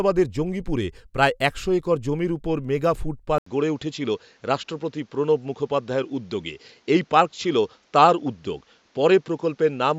জঙ্গিপুরে প্রায় একশো একর জমির উপর মেগা ফুড পার্ক গড়ে উঠেছিল রাষ্ট্রপতি প্রণব মুখোপাধ্যায়ের উদ্যোগে৷ এই পার্ক ছিল তাঁর উদ্যোগ৷ পরে প্রকল্পের নাম